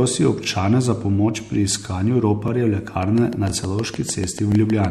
prosi občane za pomoč pri iskanju roparjev lekarne na Celovški cesti v Ljubljani.